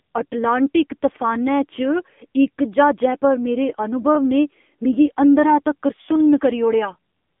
Atlantic तफानै च इक ज्हाजै पर मेरे अनुभव ने मिगी अंदरै तक्कर सुन्न करी ओड़ेआ!